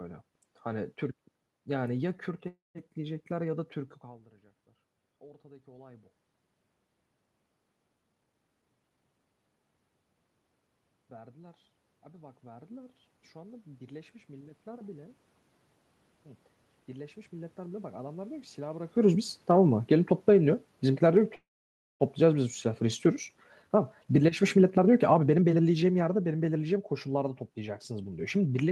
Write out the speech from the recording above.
öyle. Hani Türk yani ya Kürt ekleyecekler ya da Türk'ü kaldıracaklar. Ortadaki olay bu. Verdiler. Abi bak verdiler. Şu anda Birleşmiş Milletler bile Hı. Birleşmiş Milletler bile bak adamlar diyor ki silah bırakıyoruz biz tamam mı? Gelin toplayın diyor. Bizimkiler diyor ki toplayacağız biz bu silahları istiyoruz. Tamam. Birleşmiş Milletler diyor ki abi benim belirleyeceğim yerde benim belirleyeceğim koşullarda toplayacaksınız bunu diyor. Şimdi Birleşmiş